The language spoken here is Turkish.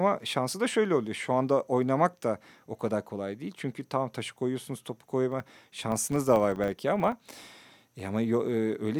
şansı da şöyle oluyor. Şu anda oynamak da o kadar kolay değil. Çünkü tam taşı koyuyorsunuz, topu koyma şansınız da var belki ama... E ama e, öyle